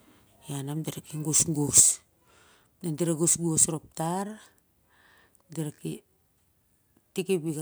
ian ap dira ki gosgos na dira gosgos rop tar dira ki, i tik ep week